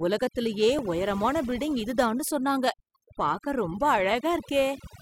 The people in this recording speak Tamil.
உலகத்துலயே உயரமான பில்டிங் இது தான்னு சொன்னாங்க. பார்க்க ரொம்ப அழகா இருக்கே!